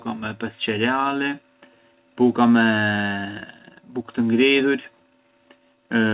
me pes çereali, buka me bukë të ngridhur,